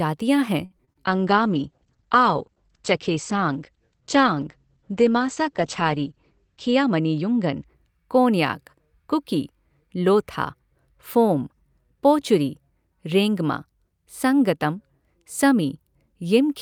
जनजातियाँ हैं, अंगामी, आओ, चखेसांग, चांग, दिमासा कछारी, खियामनियुंगन, कोन्याक, कुकी, लोथा, फोम, पोचुरी, रेंगमा, संगतम, समी,